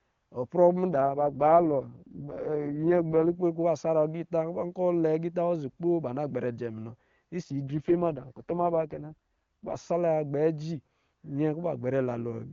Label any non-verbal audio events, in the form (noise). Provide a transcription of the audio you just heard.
oprɔ mada ba gbalɔ (hesitation) ta gbɛ lukpɛ kɔ̄ ba saro agita nkɛ lɛ agita zi kpo kɔ̄ ba na gbɛn js munɔ ɔsɔ̄ idrife maɗa kutu ba kɛna ba sala gbɛ aji yɛkɔ ba gbɛrɛ la lo